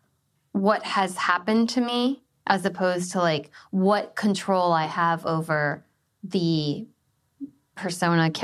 what has happened to me as opposed to like what control I have over the persona,